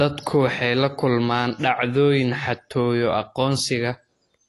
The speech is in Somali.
Dadku waxay la kulmaan dhacdooyin xatooyo aqoonsiga.